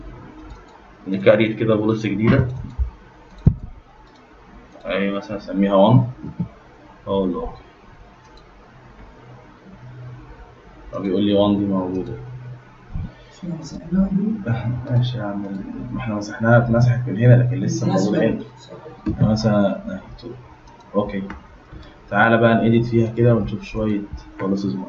نكريت كده بوليسي جديده اي يعني مثلا اسميها 1 اقول له اوكي طب يقول لي 1 دي موجوده ماشي يا عم ما احنا مسحناها اتمسحت من هنا لكن لسه موجوده هنا يعني مثلا اوكي تعالى بقى نديت فيها كده ونشوف شوية بوليسز معينة